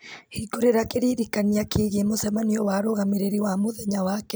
hĩngũrĩra kĩririkania kĩgiĩ mũcemanio wa arũgamĩrĩri wa mũthenya wa